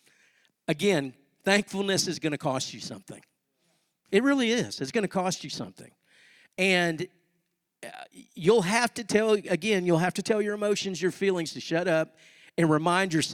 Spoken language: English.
Again, Thankfulness is going to cost you something. It really is. It's going to cost you something. And uh, you'll have to tell, again, you'll have to tell your emotions, your feelings to shut up and remind